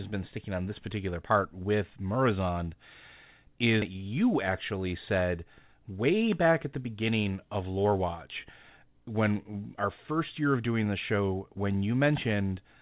been sticking on this particular part with Murozond, is that you actually said way back at the beginning of Lore Watch, when our first year of doing the show, when you mentioned